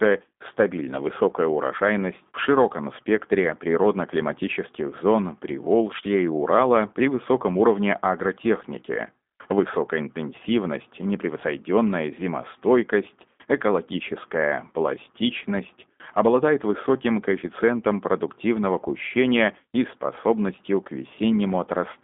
стабильно высокая урожайность в широком спектре природно-климатических зон Приволжья и Урала при высоком уровне агротехники, высокая интенсивность, непревосойденная зимостойкость, экологическая пластичность, обладает высоким коэффициентом продуктивного кущения и способностью к весеннему